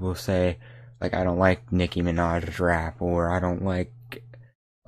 say, like I don't like Nicki Minaj rap or I don't like